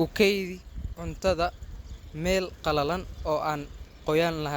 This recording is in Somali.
Ku kaydi cuntada meel qalalan oo aan qoyaan